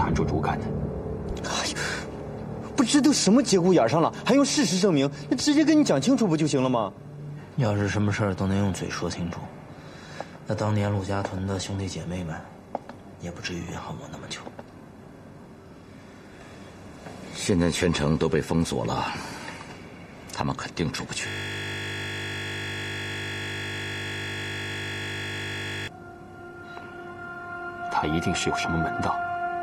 谭卓如干的。哎呦，不知都什么节骨眼上了，还用事实证明？那直接跟你讲清楚不就行了吗？要是什么事儿都能用嘴说清楚，那当年陆家屯的兄弟姐妹们。也不至于怨恨我那么久。现在全城都被封锁了，他们肯定出不去。他一定是有什么门道，